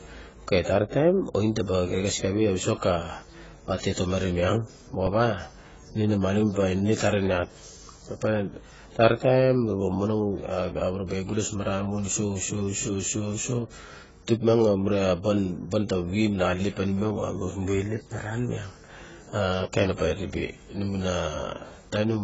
Okay tara taim oin ta be xerexes kawe a visok ka tetomare miang. Moxawa iune na ma lamun opa ine taren iat. Opa tarataim my raba egulas maran mon uso, uso, uso, uso, uso tuk miang mu ra ban tavin a alelep pa nimu moxawa mu ga alelep maran miang. A kain opa eribe a taim opa